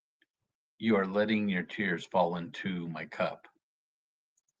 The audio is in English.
you are letting your tears fall into my cup.